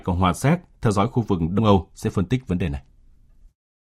Cộng hòa Séc theo dõi khu vực Đông Âu sẽ phân tích vấn đề này.